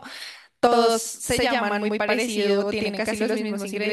todos se llaman muy parecido, tienen casi los mismos ingredientes,